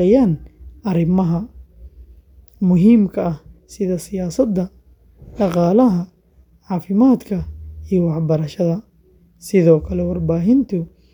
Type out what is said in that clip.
arrimaha muhiimka ah sida siyaasadda, dhaqaalaha, caafimaadka, iyo waxbarashada. Sidoo kale, warbaahinta